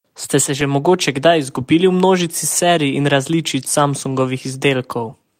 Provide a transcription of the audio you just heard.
Ste se že mogoče kdaj izgubili v množici serij in različic Samsungovih izdelkov?